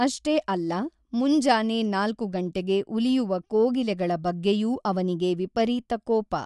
ಅಷ್ಟೇ ಅಲ್ಲ, ಮುಂಜಾನೆ ೪ ಗಂಟೆಗೆ ಉಲಿಯುವ ಕೋಗಿಲೆಗಳ ಬಗ್ಗೆಯೂ ಅವನಿಗೆ ವಿಪರೀತ ಕೋಪ.